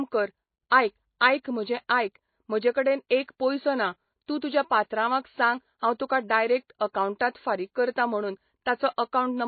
कर आयक आयक म्हजें आयक म्हजे कडेन एक पयसो ना तूं तुज्या पात्रांवाक सांग हांव तुका डायरेक्ट अकावटांत फारीक करता म्हणून ताचो अकावटं